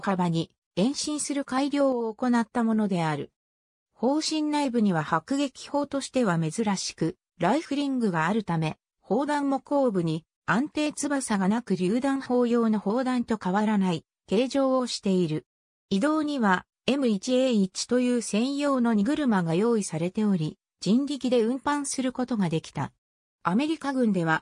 幅に延伸する改良を行ったものである。砲身内部には迫撃砲としては珍しく、ライフリングがあるため、砲弾も後部に安定翼がなく榴弾砲用の砲弾と変わらない形状をしている。移動には M1A1 という専用の荷車が用意されており、人力で運搬することができた。アメリカ軍では